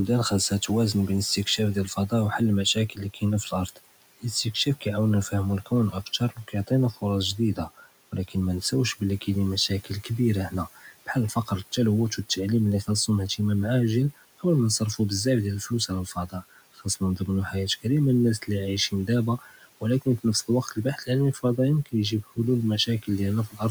אלבלדאן חאסה תוואזון בין אלאסתקסאף דיעל אלפדאא ו ח'ל אלמשاكل לי קיימה פאלארד, אלאסתקסאף כיעאונא נפמהו אלקון אכתר כיעטינה פרס ג'דידה ולקין מננסאש בלי קיימין משاكل כבירה הנה בחר אלפקר אלתלול ואלתעלים לי חאסהום אנתיהאם עאג'ל לפני מא נצרפו בזאף דיעל אלפלוס עלא אלפדאא חאסנא נדמנוא חייאה קרימה לנאס לי עאישין דבא ולקין פנפס אלוואקט אלבח'ת ען אלפדאא כייג'יב ח'לול למשاكل דיעלנה פאלארד